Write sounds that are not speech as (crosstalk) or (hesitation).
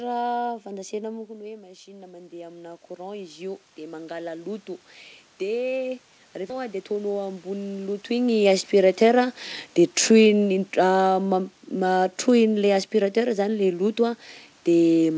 fantantsena mokony hoe machine mandeha amina courant izy io de mangala loto, de rehefa anao de ataonao ambonin'ny loto igny aspiratera de trohiny (hesitation) mamp- trohiny le aspiratera zany le loto de